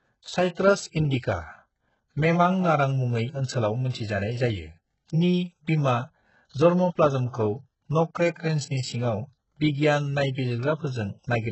citrus indica (मेमां नारां मङै ओनसोलाव मोनथिनाय जायो) नि बिमा जर्मोप्लाज्मखौ न'करेक रेंजनि सिङाव बिगियान नायबिजिरग्राफोरजों